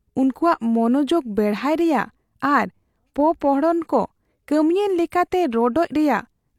ᱩᱱᱠᱩᱣᱟᱜ ᱢᱚᱱᱚᱡᱳᱜ ᱵᱮᱲᱦᱟᱨ ᱨᱮᱭᱟᱜ ᱟᱨ ᱯᱚᱯᱚᱲᱦᱚᱱ ᱠᱚ ᱠᱟᱹᱢᱤᱭᱟᱱ ᱞᱮᱠᱟᱛᱮ ᱨᱚᱰᱚᱡᱽ ᱨᱮᱭᱟᱜ